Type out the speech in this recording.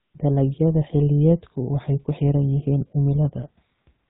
Dalagyada xilliyeedku waxay ku xiran yihiin cimilada.